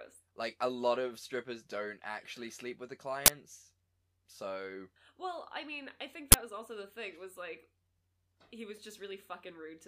Like a lot of strippers don't actually sleep with the clients, so. Well, I mean, I think that was also the thing was like he was just really fucking rude to